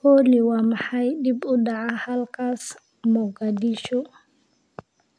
olly, waa maxay dib u dhaca halkaas, Mogadishu